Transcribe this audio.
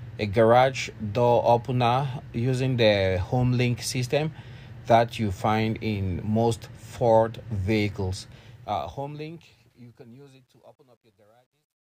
a garage door opener using the HomeLink system that you find in most ford vehicles uh, HomeLink you can use it to open up your garages